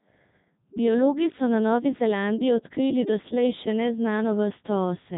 Biologi so na Novi Zelandiji odkrili doslej še neznano vrsto ose.